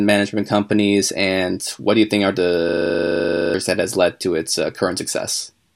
management companies, and what do you think are the, that has led to its uh, current success?